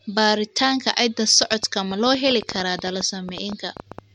Baaritaanka hidda-socodka ma loo heli karaa thalassaemiaka?